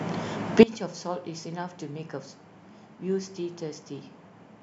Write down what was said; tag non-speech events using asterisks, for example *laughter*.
pinch of salt is enough to make A *unintelligible* Veal Stew tasty